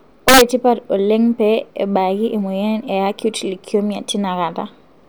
ene tipat oleng pee embaaki emoyian e acute leukemia tina kata.